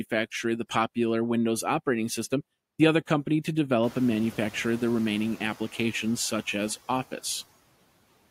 manufacture the popular Windows operating system, the other company to develop and manufacture the remaining applications such as Office.